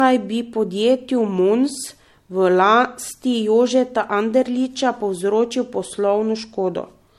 naj bi podjetju Mons v lasti Jožeta Anderliča povzročil poslovno škodo.